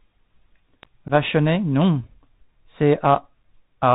Vachonnet Non ! ses a … a